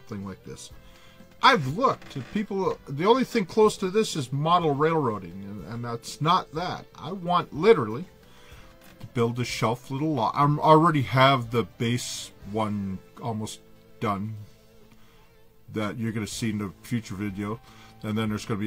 like this. I've looked at people. The only thing close to this is model railroading, and, and that's not that. I want literally to build a shelf little lot. I already have the base one almost done that you're going to see in the future video. And then there's going to be